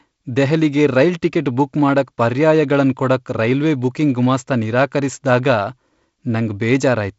ದೆಹಲಿಗೆ rail ticket book ಮಾಡಕ್ ಪರ್ಯಾಯಗಳನ್ ಕೊಡಕ್ ರೈಲ್ವೆ ಬುಕಿಂಗ್ ಗುಮಾಸ್ತ ನಿರಾಕರಿಸ್ದಾಗ ನಂಗ್ ಬೇಜಾರಾಯ್ತು.